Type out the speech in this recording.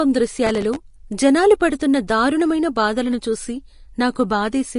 దృశ్యాలలో జనాలు పడుతున్న దారుణమైన బాధలను చూసి నాకు బాధేసింది.